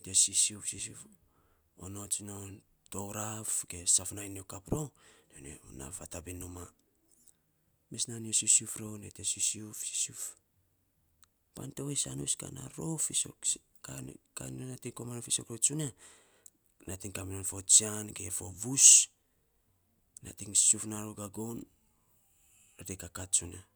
te sisiuf onots non onot non tourat ge sau nainy rom an nyo na fatabin unya numa. Mes nainy to te sisiot sisuf pan tovei kan sanus rof fisok. Ka nyo nating komainy fisok rou tsunia, nating kaminon fo jian ge fo vuus nating siuv na non gagon ai te kaka tsunia